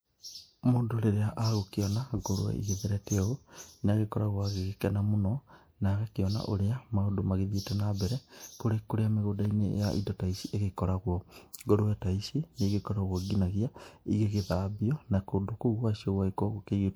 Mũndũ rĩrĩa agũkĩona ngũrũwe igĩtherete ũũ, nĩ agĩkoragwo agĩgĩkena mũno na agakĩona ũrĩa maũndũ magĩthiĩte na mbere kũrĩ kũrĩa mĩgũnda-inĩ ya indo ta ici igĩkoragwo. Ngũrũwe ta ici nĩ igĩkoragwo nginyagia igĩgĩthambio, na kũndũ kũu gwacio gũgakorwo gũkĩigĩtwo